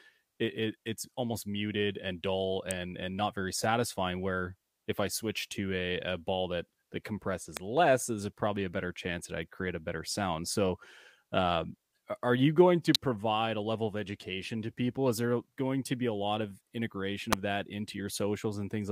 it, it it's almost muted and dull and and not very satisfying. Where if I switch to a, a ball that that compresses less is probably a better chance that i create a better sound. So, um, are you going to provide a level of education to people? Is there going to be a lot of integration of that into your socials and things